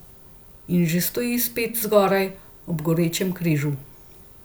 In že stoji spet zgoraj, ob gorečem križu.